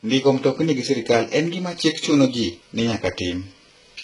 Ndiko mtoka gi sirkal en gima chik chuno ji ni nyaka tim.